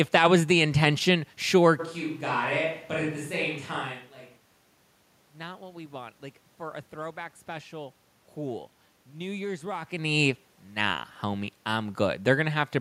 if that was the intention, sure, cute, got it. But at the same time, like, not what we want. Like for a throwback special, cool. New Year's Rockin' Eve, nah, homie, I'm good. They're gonna have to